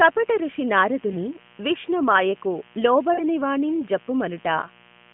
కపటఋషి నారదుని విష్ణుమాయకు లోబడనివానిఁ జెప్పుమనుట